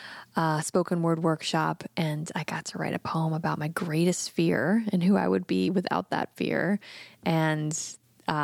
Uh, spoken word workshop, and I got to write a poem about my greatest fear and who I would be without that fear. And